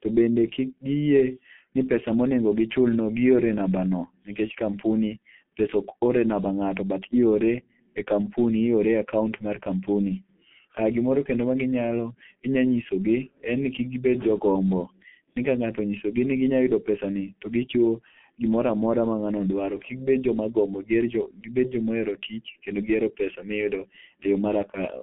To bende kik giyie ni pesa monego gichul no gioro e namba no. Nikech kampuni, pesa ok or e namba ng'ato, but iore e kampuni, iore e akaont mar kampuni. Ah gimoro kendo ma ginyalo, inya nyisogi en ni kik gibed jo gombo. Ni ka ng'ato onyisogi ni ginya yudo pesa ni to gichiwo gimoramora ma ng'ano dwaro. Kik bed joma gombo, gibed jomohero tich, kendo gihero pesa miyudo e yo maraka